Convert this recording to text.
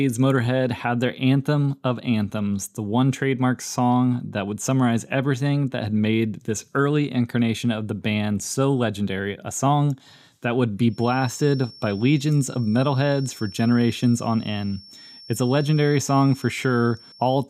Motorhead had their anthem of anthems, the one trademark song that would summarize everything that had made this early incarnation of the band so legendary, a song that would be blasted by legions of metalheads for generations on end. It's a legendary song for sure, all